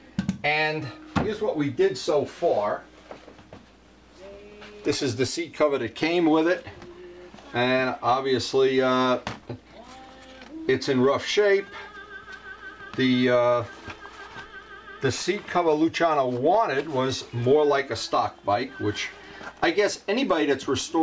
and here's what we did so far. This is the seat cover that came with it, and obviously uh, it's in rough shape. The uh, the seat cover Luciano wanted was more like a stock bike, which I guess anybody that's restoring